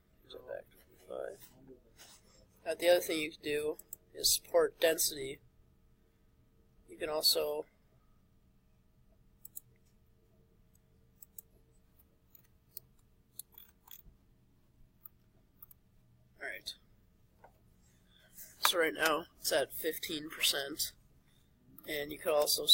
back to Now the other thing you can do is support density. You can also Alright. So right now it's at 15% and you can also